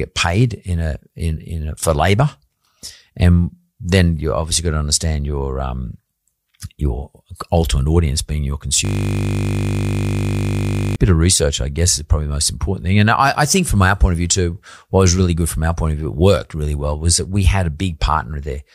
get paid in a in in a, for labor, and then you obviously got to understand your um, your ultimate audience being your consumer bit of research, I guess, is probably the most important thing. And I, I, think from our point of view too, what was really good from our point of view, it worked really well, was that we had a big partner there.